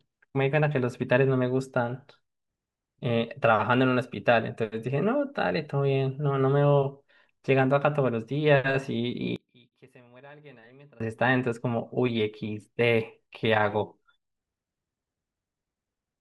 Me digan a que los hospitales no me gustan eh, trabajando en un hospital. Entonces dije, no, dale, todo bien. No, no me voy llegando acá todos los días y, y, y que se me muera alguien ahí mientras está. Entonces, como, uy, XD, ¿qué hago?